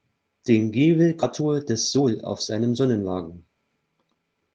Den Giebel Statue des Sol auf seinem Sonnenwagen.